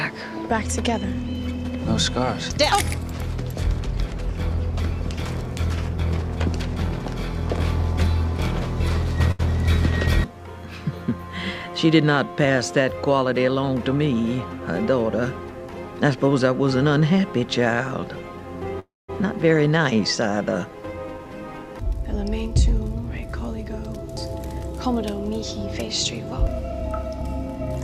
Back together. No scars. Dale! Oh! She did not pass that quality along to me, her daughter. I suppose I was an unhappy child. Not very nice either. Elementum tomb, right mihi vestri strivo.